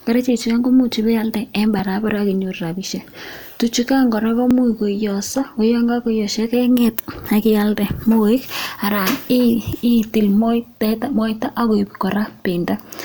Kora chechot komuch ipealde eng barabara ak inyoru rapishek, tuchukan kora komuch koiyoiso, yon kakoiyoiso kenget ak kialde moeek anan itil teta moita akoip pendo,